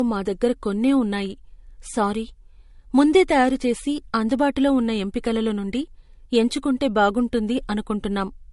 మా దగ్గర కొన్నే ఉన్నాయి, సారీ. ముందే తయారు చేసి, అందుబాటులో ఉన్న ఎంపికలలో నుండి ఎంచుకుంటే బాగుంటుంది అనుకుంటున్నాం.